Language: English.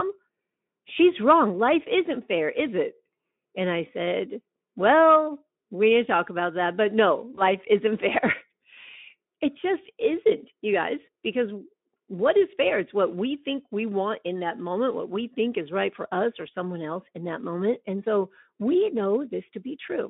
She's wrong. Life isn't fair, is it? And I said, Well, we need to talk about that. But no, life isn't fair. It just isn't, you guys, because what is fair. It's what we think we want in that moment, what we think is right for us or someone else in that moment. And so we know this to be true.